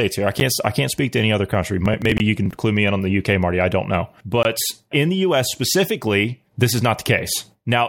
states here i can't i can't speak to any other country maybe you can clue me in on the uk marty i don't know but in the us specifically this is not the case. Now,